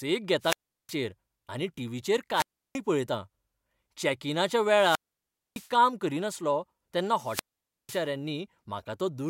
घेतां खाटीचेर आनी टिवीचेर पळयतां. चेक इनाच्या काम करीनासलो तेन्ना कर्मचाऱ्यांनी म्हाका तो